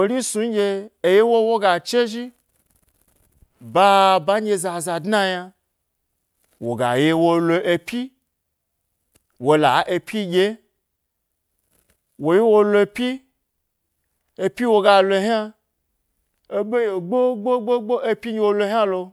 wori snu nɗye eye wowoyi ga che zhi ba ba nɗye zaza, dna yna woga ye wo lo epyi wola epyi ɗye woye wo lo pyi, epyi wo ga lo yna, eɓe yi'o gbo gbo gbo gbo, e epyi wo lo yna lo